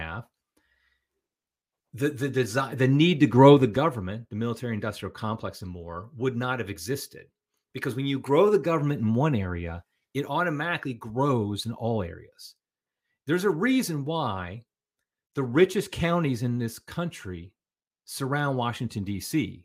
have, the the desire, the need to grow the government, the military industrial complex, and more would not have existed because when you grow the government in one area, it automatically grows in all areas. There's a reason why the richest counties in this country surround Washington D.C.